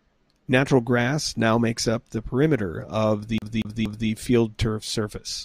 Natural grass now makes up the perimeter of the FieldTurf surface.